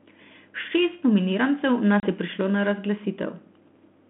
Šest nominirancev nas je prišlo na razglasitev.